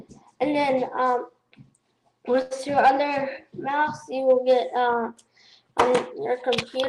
and then um, with your other mouse, you will get. Uh, your computer.